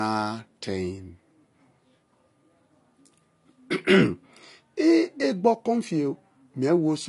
tein i igbo konfiye mie weriso